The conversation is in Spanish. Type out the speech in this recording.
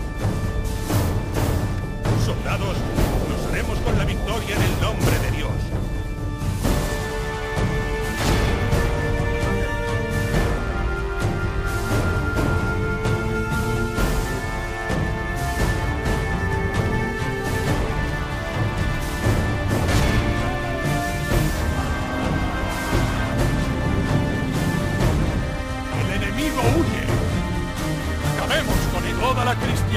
toda la cristiandad